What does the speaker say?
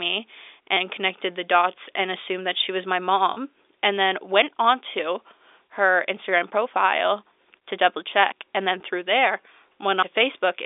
me and connected the dots and assumed that she was my mom. And then went onto her Instagram profile to double check. And then through there, went onto Facebook